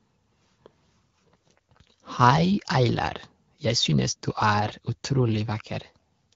Hei Aylar, jeg synes du er utrolig vakker!